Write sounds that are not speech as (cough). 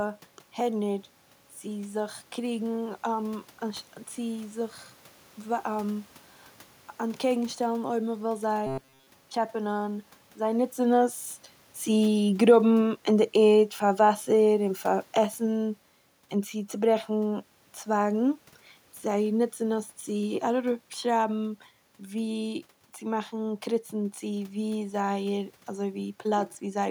הערנער צו זיך קריגן (hesitation) אנש- צו זיך וו (hesitation) אנטקעגן שטעלן אויב מ'וויל זיי טשעפענען, זיי נוצן עס צו גראבן אין די ערד פאר וואסער און פאר עסן און צו צוברעכן צווייגן, זיי נוצן עס צו אראפשרייבן ווי צו מאכן קריצן צו ווי זייער אזוי ווי פלאץ ווי זיי